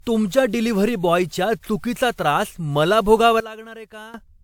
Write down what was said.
तुमच्या डिलिव्हरी बॉयच्या चुकीचा त्रास मला भोगावा लागणारे का?